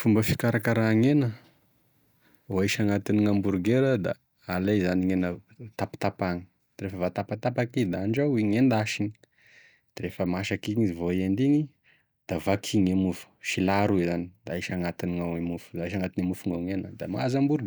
fomba fikarakara gn'hena ho ahisy agnatin'e hamburger da alay zany gn'hena tapitapahagny da rehefa vatapatapaky izy da handraoy na endasigny, da rehefa masaky igny izy voaendy igny da vakigny e mofo, silahy roy zany da ahisy agnatiny gnao gne mofo, ahisy agnatigne mofo gn'ao gn'hena da mahazo hamburger.